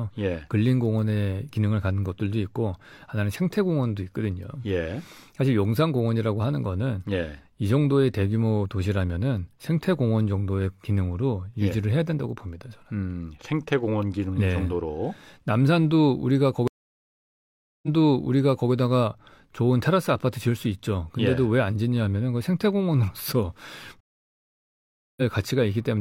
예. 근린 공원의 기능을 갖는 것들도 있고 하나는 생태 공원도 있거든요. 예. 사실 용산 공원이라고 하는 거는 예. 이 정도의 대규모 도시라면은 생태공원 정도의 기능으로 예. 유지를 네. 해야 된다고 봅니다. 저는. 음, 생태공원 기능 네. 정도로. 남산도 우리가 거기다가 좋은 테라스 아파트 지을 수 있죠. 근데도 예. 왜안 짓냐면은 그 생태공원으로서 가치가 있기 때문에